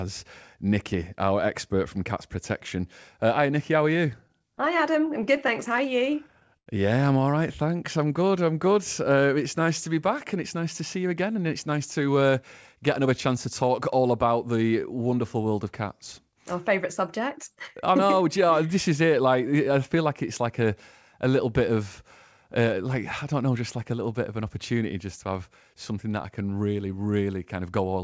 as Nicky, our expert from Cats Protection. Uh, hi, Nicky, how are you? Hi, Adam. I'm good, thanks. How are you? Yeah, I'm all right, thanks. I'm good. I'm good. Uh, it's nice to be back, and it's nice to see you again, and it's nice to uh, get another chance to talk all about the wonderful world of cats. Our favourite subject. I know. yeah, this is it. Like, I feel like it's like a a little bit of uh, like I don't know, just like a little bit of an opportunity just to have something that I can really, really kind of go all